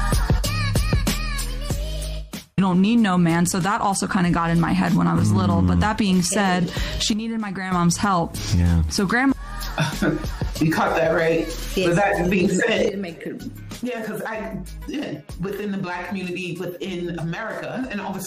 don't need no man, so that also kind of got in my head when I was mm. little. But mm. that being said, she needed my grandmom's help. Yeah. So grandma. You caught that right. Yeah, that being said, make it. Yeah, because I yeah, within the black community, within America, and obviously